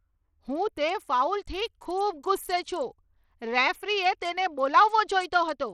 હું તે ફાઉલથી ખૂબ ગુસ્સે છું! રેફરીએ તેને બોલાવવો જોઈતો હતો.